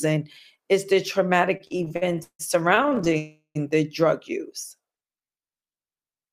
it's the traumatic events surrounding the drug use.